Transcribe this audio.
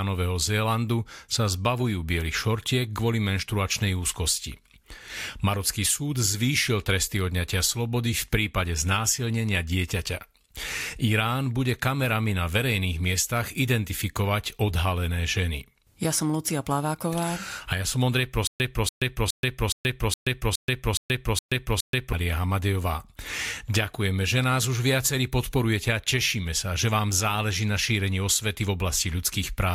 a Nového Zélandu sa zbavujú bielých šortiek kvôli menštruačnej úzkosti. Marocký súd zvýšil tresty odňatia slobody v prípade znásilnenia dieťaťa. Irán bude kamerami na verejných miestach identifikovať odhalené ženy. Ja som Lucia Plaváková. A ja som Ondrej Natália Hamadejová. Ďakujeme, že nás už viacerí podporujete a tešíme sa, že vám záleží na šírení osvety v oblasti ľudských práv